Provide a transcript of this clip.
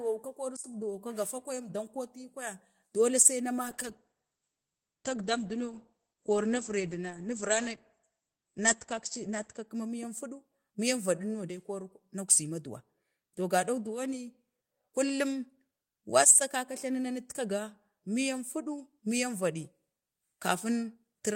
ka subduwan ka gafa kwayan əmdan kotiyu, kwaya dole gai na makak takdam duno koro na vure da na, na vare duna na ne nat kakci, kuman miyan fudu, miyan vaɗi no dai kori nak zi maduwa, to gaɗeu dowani kullam wassa kaka glani nitkata miyan fudu, miyan vaɗi kafin tira